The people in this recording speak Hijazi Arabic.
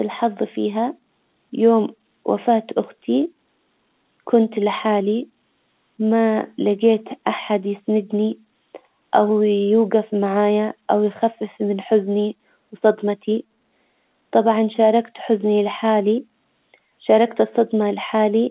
الحظ فيها يوم وفاة اختي كنت لحالي ما لجيت احد يسندني او يوقف معايا او يخفف من حزني وصدمتي طبعا شاركت حزني شاركت الصدمة لحالي